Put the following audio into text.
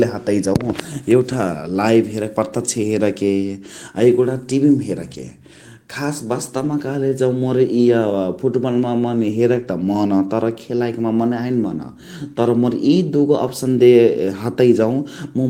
हतइ जौ एउठा लाइभ हेरके प्रत्यक्ष हेरके । आ यागुणा टिभीमा हेरके । खास वास्तबमा कहले जौ मोर इय फुटबलमा मोर हेरक त मन तर खेलाईकमा मने हैन मन । तर मोर इ दुगो अप्सन दे हतइ जौ मुइ